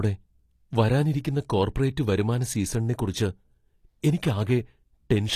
വരാനിരിക്കുന്ന കോർപ്പറേറ്റ് വരുമാന സീസണിനെക്കുറിച്ച് എനിക്ക് ആകെ ടെൻഷൻ